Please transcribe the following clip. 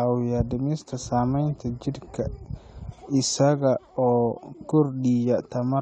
caawiyaa dhimista saamaynta daalka jidhka isaga oo kordhiya